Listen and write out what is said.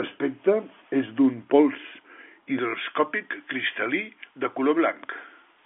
aspecte és d'un pols higroscòpic cristal·lí de color blanc.